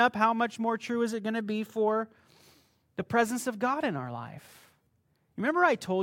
up, how much more true is it going to be for the presence of God in our life? Remember, I told